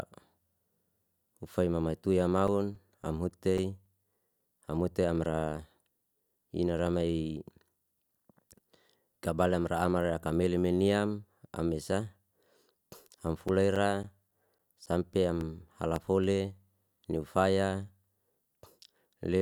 ufei mamatuya maun, am hutei amra ina ramai kabale ra amra kamele maniyam. Am esa am fulay ra sampe am halafole, niufaya,